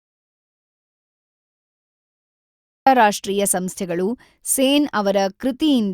ಅಂತಾರಾಷ್ಟ್ರೀಯ ಸಂಸ್ಥೆಗಳು ಸೇನ್‌ ಅವರ ಕೃತಿಯಿಂದ